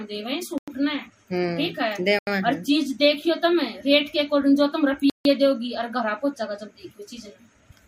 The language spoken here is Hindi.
देवे हैं सूट ने हम्म, ठीक है और चीज देखियो तुम तो रेट के अकॉर्डिंग जो तुम रुपये दोगी और घर आपको जगह जब देखियो चीज